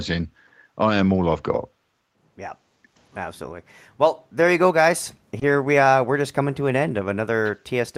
I am all I've got. Yeah. Absolutely. Well, there you go, guys. Here we are. Uh, we're just coming to an end of another TSW